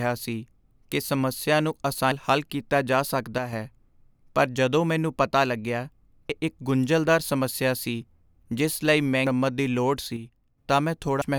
ਰਿਹਾ ਸੀ ਕਿ ਸਮੱਸਿਆ ਨੂੰ ਆਸਾਨੀ ਹੱਲ ਕੀਤਾ ਜਾ ਸਕਦਾ ਹੈ, ਪਰ ਜਦੋਂ ਮੈਨੂੰ ਪਤਾ ਲੱਗਿਆ ਇੱਕ ਗੁੰਝਲਦਾਰ ਸਮੱਸਿਆ ਸੀ ਜਿਸ ਲਈ ਮਹਿੰਗੀ ਮੁਰੰਮਤ ਦੀ ਲੋੜ ਸੀ ਤਾਂ ਮੈਂ ਥੋੜ੍ਹਾ